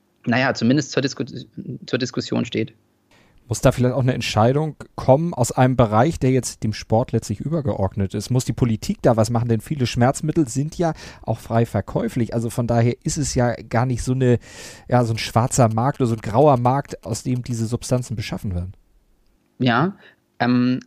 naja, zumindest zur, Disku zur Diskussion steht. Muss da vielleicht auch eine Entscheidung kommen aus einem Bereich, der jetzt dem Sport letztlich übergeordnet ist? Muss die Politik da was machen? Denn viele Schmerzmittel sind ja auch frei verkäuflich. Also von daher ist es ja gar nicht so, eine, ja, so ein schwarzer Markt oder so ein grauer Markt, aus dem diese Substanzen beschaffen werden. Ja, ähm,